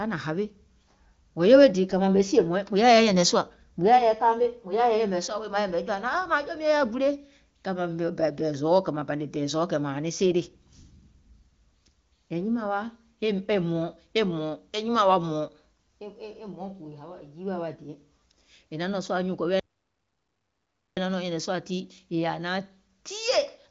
nɔ̀ŋ nyɛ̀nɛ̀ŋ sùȧ tii yèè ȧŋ naŋ tiiyè,